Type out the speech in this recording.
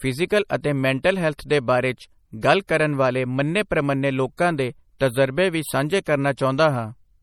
Physical ਅਤੇ mental health ਦੇ ਬਾਰੇ 'ਚ ਗੱਲ ਕਰਨ ਵਾਲੇ ਮੰਨੇ ਪ੍ਰਮੰਨੇ ਲੋਕਾਂ ਦੇ ਤਜ਼ਰਬੇ ਵੀ ਸਾਂਝੇ ਕਰਨਾ ਚਾਹੁੰਦਾ ਹਾਂ।